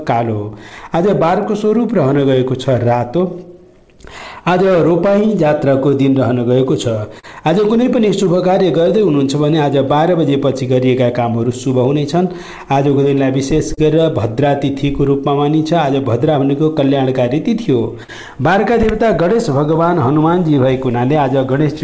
कालो आज बारको स्वरूप रहन गएको छ रातो आज रोपाई जात्राको दिन रहन गएको छ आज कुनै पनि शुभ कार्य गर्दै हुनुहुन्छ भने आज बाह्र बजेपछि गरिएका कामहरू शुभ हुनेछन् आजको दिनलाई विशेष गरेर भद्रा तिथिको रूपमा मानिन्छ आज भद्रा भनेको कल्याणकारी तिथि हो बारका देवता गणेश भगवान हनुमानजी भएको हुनाले आज गणेशजीको